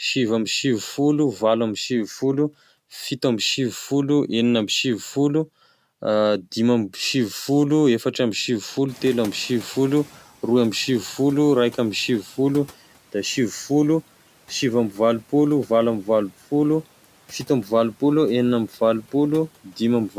sivy amby sivy folo, valo amby sivy folo, fito amby sivy folo, enina amby sivy folo, dimy amby sivy folo, efatry amby sivy folo, telo amby sivy folo, roy amby sivy folo, raiky amby sivy folo, sivifolo, sivy amby valopolo, valo amby valopolo, fito amby valopolo, enina amby valopolo, dimy amby